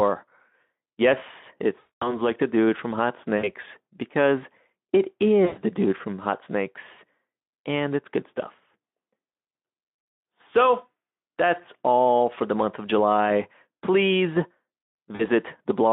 Poor. Yes, it like the dude from Hot Snakes because it is the dude from Hot Snakes and it's good stuff. So, that's all for the month of July. Please visit the blog